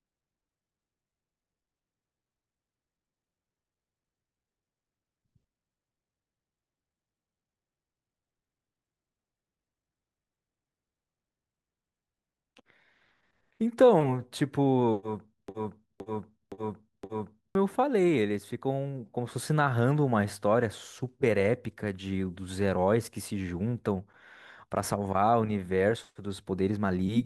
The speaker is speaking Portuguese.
Então, tipo. eu falei, eles ficam como se fosse narrando uma história super épica de, dos heróis que se juntam para salvar o universo dos poderes malignos